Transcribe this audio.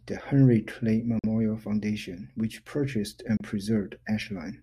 the Henry Clay Memorial Foundation, which purchased and preserved Ashland.